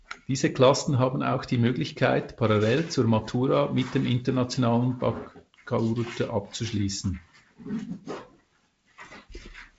Diese Klassen haben auch die Möglichkeit, parallel zur Matura mit dem International Baccalaureate abzuschliessen.